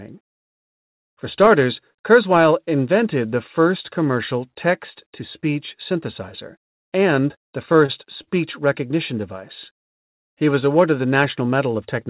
learning. For starters, Kurzweil invented the first commercial text to speech synthesizer and the first speech recognition device. He was awarded the National Medal of